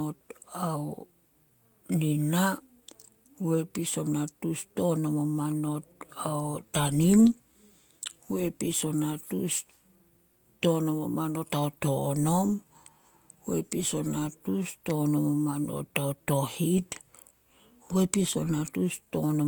ao nina, huepis o natus tonom o manot ao tanim, huepis o natus tonom o manot ao tonom, huepis o natus tonom o manot ao tohit, huepis o natus tonom